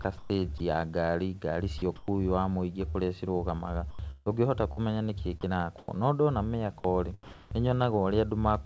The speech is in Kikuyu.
citĩnji ya ngari, ngari cia ũkui wa mũingĩ kũríĩ cirũgamaga, ndũngĩhota kũmenya nĩkĩ kĩrakwo. No ndona mĩako rĩ nĩ nyonaga ũrĩa andũ mekuona